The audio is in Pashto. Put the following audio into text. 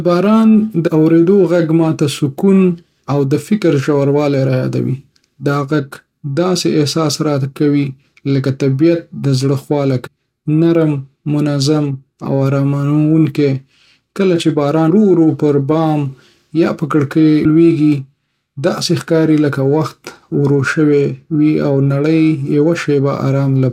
باران د اورېدو غږ ما ته سکون، او د فکر ژوروالی رايادوي. دا غږ داسې احساس راکوي لکه طبیعت د زړه خواله کوي—نرم، منظم، او آراموونکی. کله چې باران ورو ورو پر بام یا کړکۍ ولویږي، داسې ښکاري لکه وخت ورو شوی وي، او نړۍ یو شېبه د آرام